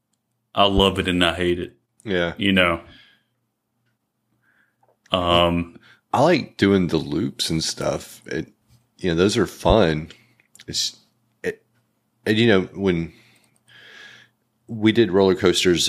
I love it and I hate it. Yeah. You know. Um I like doing the loops and stuff. It you know, those are fun. It's it and you know, when we did roller coasters